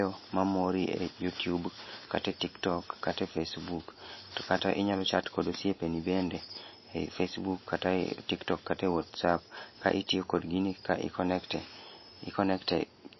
mamori e YouTube, kate TikTok, kate Facebook. To kata inyalo chat kod osiepeni bende, e Facebook kata e TikTok kata e WhatsApp ka itiyo kod gini ka i connect e i connect e